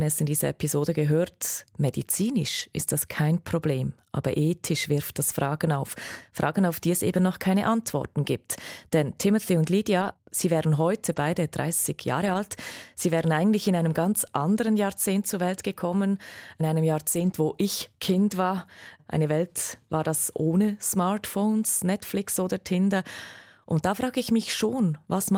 es in dieser Episode gehört, medizinisch ist das kein Problem, aber ethisch wirft das Fragen auf. Fragen, auf die es eben noch keine Antworten gibt. Denn Timothy und Lydia, sie wären heute beide 30 Jahre alt, sie wären eigentlich in einem ganz anderen Jahrzehnt zur Welt gekommen, in einem Jahrzehnt, wo ich Kind war. Eine Welt war das ohne Smartphones, Netflix oder Tinder. Und da frage ich mich schon, was